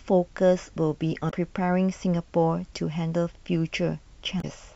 focus will be on preparing Singapore to handle future challenges